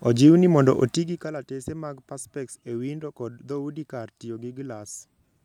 Ojiw ni mondo oti gi kalatese mag Perspex e windo kod dhoudi kar tiyo gi gi glass.